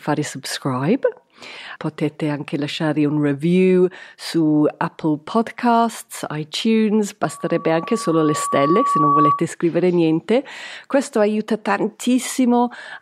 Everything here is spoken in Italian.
fare subscribe. Potete anche lasciare un review su Apple Podcasts, iTunes, basterebbe anche solo le stelle se non volete scrivere niente. Questo aiuta tantissimo